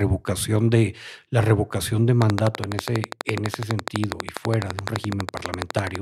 revocación de la revocación de mandato en ese en ese sentido y fuera de un régimen parlamentario,